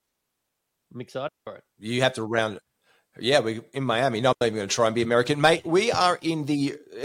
I'm excited for it. You have to round. Yeah, we're in Miami. No, I'm not even going to try and be American, mate. We are in the